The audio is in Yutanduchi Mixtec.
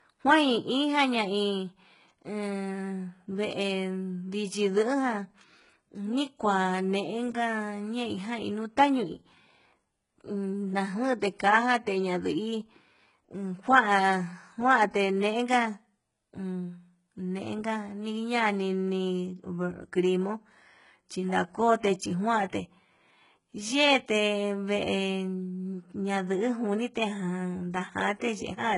Njuain inka ñain vee ndichi luuján nikua ñenka nei jai nuta ñui, enñajute kaja nduña ndii uun njuan njuan tenenka unenka niñani ñii volcrimo chinakote chinjuante, yee te ven ñajuniti jan ndajate jante